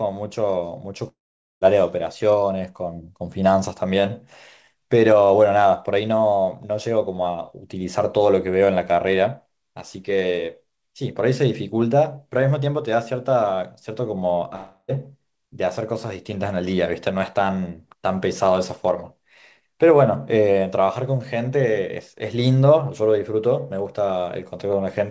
como mucho, mucho área de operaciones, con, con finanzas también. Pero bueno, nada, por ahí no, no llego como a utilizar todo lo que veo en la carrera. Así que sí, por ahí se dificulta, pero al mismo tiempo te da cierta, cierto como aire de hacer cosas distintas en el día, ¿viste? No es tan, tan pesado de esa forma. Pero bueno, eh, trabajar con gente es, es lindo, yo lo disfruto, me gusta el contacto con la gente,